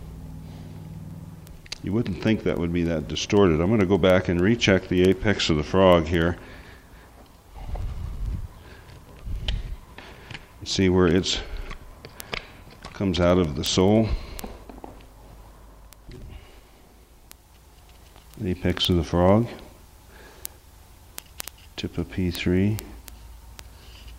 You wouldn't think that would be that distorted. I'm going to go back and recheck the apex of the frog here. See where it comes out of the sole. The apex of the frog. Tip of P3.